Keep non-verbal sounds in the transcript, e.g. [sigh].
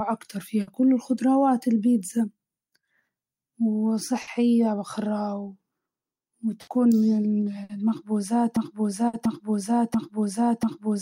نكهات بالجبنة، بالخضار، بالدجاج، بال [hesitation] تونة، فالبيتزا نختارها، أما الآيس كريم تابت، والبيتزا نجدر